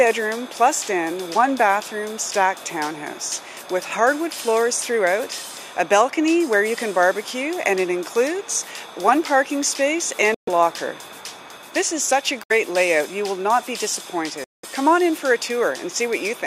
two-bedroom plus den, one-bathroom stacked townhouse with hardwood floors throughout a balcony where you can barbecue, and it includes one parking space and locker. This is such a great layout, you will not be disappointed. Come on in for a tour and see what you think.